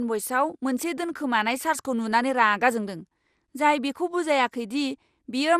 इन्भ'इसाव मोनसे दोनखोमानाय चार्जखौ नुनानै रागा जोंदों, जाय बेखौ बुजायाखै दि बेयो